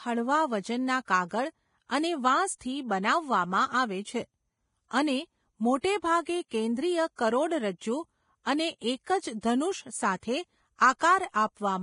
હળવા વજનના કાગળ અને વાંસથી બનાવવામાં આવે છે અને મોટે ભાગે કેન્દ્રીય કરોડરજ્જુ અને એક જ ધનુષ સાથે આકાર આપવામાં